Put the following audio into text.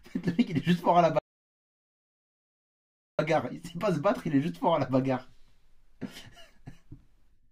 En fait, le mec, il est juste fort à la bagarre. Il sait pas se battre, il est juste fort à la bagarre.